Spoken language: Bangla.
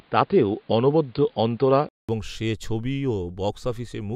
তাতেও অনবদ্য অন্তরা এবং সে ছবিও বক্স অফিসে মুখ